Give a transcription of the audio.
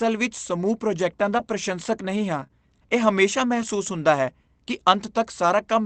ਅਸਲ ਵਿੱਚ ਸਮੂਹ ਪ੍ਰੋਜੈਕਟਾਂ ਦਾ ਪ੍ਰਸ਼ੰਸਕ ਨਹੀਂ ਹਾਂ, ਇਹ ਹਮੇਸ਼ਾ ਮਹਿਸੂਸ ਹੁੰਦਾ ਹੈ ਕਿ ਅੰਤ ਤੱਕ ਸਾਰਾ ਕੰਮ